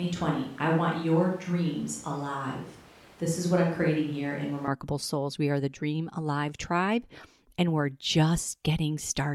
2020, I want your dreams alive. This is what I'm creating here in Remarkable Souls. We are the Dream Alive Tribe and we're just getting started.